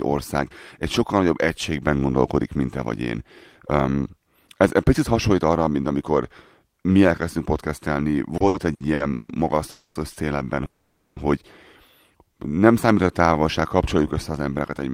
ország, egy sokkal nagyobb egységben gondolkodik, mint te vagy én. Um, ez egy picit hasonlít arra, mint amikor mi elkezdtünk podcastelni, volt egy ilyen magasztos cél ebben, hogy nem számít a távolság, kapcsoljuk össze az embereket